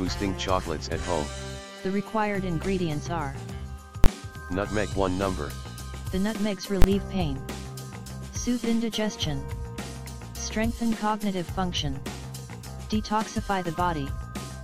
boosting chocolates at home. The required ingredients are Nutmeg 1 number The nutmegs relieve pain, soothe indigestion, strengthen cognitive function, detoxify the body,